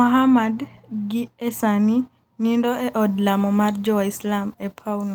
Muhammad gi e sani nindo e od lamo mar jo waislam e paw no